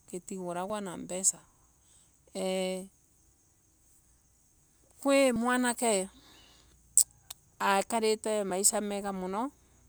gituguragwa na mbesa eeh kwi mwanake ekarite thaisha mega muno.